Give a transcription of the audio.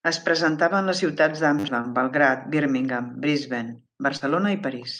Es presentaven les ciutats d'Amsterdam, Belgrad, Birmingham, Brisbane, Barcelona i París.